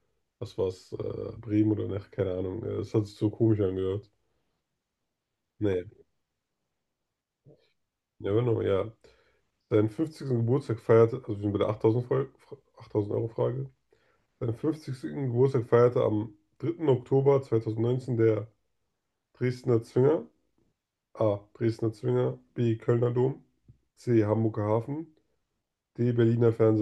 was war's, äh, Bremen oder nach, keine Ahnung. Äh, das hat sich so komisch angehört. Nee, never know, ja. Seinen 50. Geburtstag feierte, also wir sind bei der 8000, Fol- 8000 Euro Frage. Seinen fünfzigsten Geburtstag feierte am dritten Oktober 2019 der Dresdner Zwinger, A. Dresdner Zwinger, B. Kölner Dom, C. Hamburger Hafen, D. Berliner